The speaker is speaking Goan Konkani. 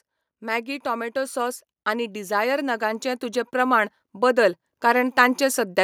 मॅगी टॉमेटो सॉस आनी डिझायर नगांचें तुजें प्रमाण बदल कारण तांचे सद्याचे